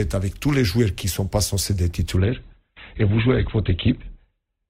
avec tous les joueurs qui ne sont pas censés être titulaires, et vous jouez avec votre équipe